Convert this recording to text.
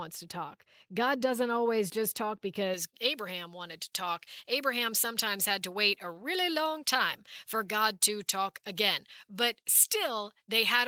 wants to talk. God doesn't always just talk because Abraham wanted to talk. Abraham sometimes had to wait a really long time for God to talk again. But still, they had